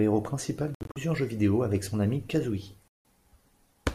héros principal de plusieurs jeux vidéo avec son amie Kazooie.